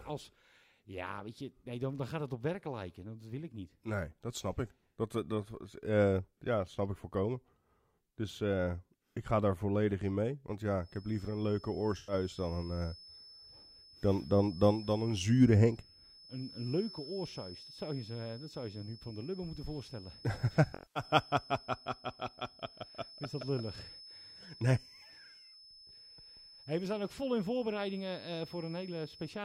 als, ja, weet je, nee, dan, dan gaat het op werken lijken. Dat wil ik niet. Nee, dat snap ik. Dat, eh, dat eh, ja, snap ik voorkomen. Dus eh, ik ga daar volledig in mee. Want ja, ik heb liever een leuke oorsuis dan een, dan, dan, dan, dan een zure Henk. Een, een leuke oorsuis. Dat zou je ze, dat zou je ze nu van de Lubbe moeten voorstellen. Is dat lullig? Nee we zijn ook vol in voorbereidingen eh, voor een hele speciale